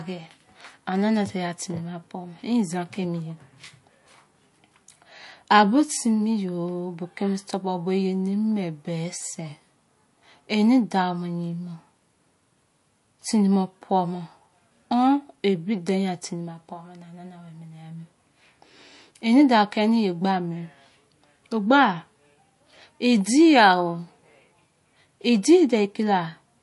o keme tubor be eye nunine be se, eni dall mo yein mo tini mo po mo, on ebidein tini mo po mo ne enana were mi tini mo po mo. eni dau keni ye gba ne, o' gba! L diya o! Ldide kera